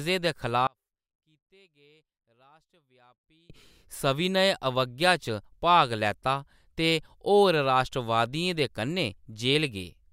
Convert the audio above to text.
दे खलाफ सविनय अवज्ञा च भाग लैता ते केईं होर राश्ट्रवादियें दे कन्नै जेल गे।